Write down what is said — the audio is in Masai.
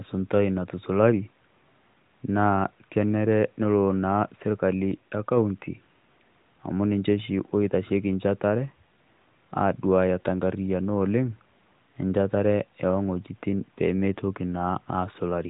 suntai natusulari, naa kenere nelo naa sirikali e kaunti amu ninchee sii oitaitasheki aduaya ta nkariano oleng enchatare e ong'ojitin pee meetoki naa aisulari.